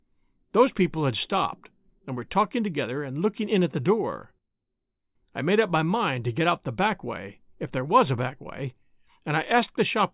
Those people had stopped and were talking together and looking in at the door. I made up my mind to get out the back way, if there was a back way, and I asked the shopwoman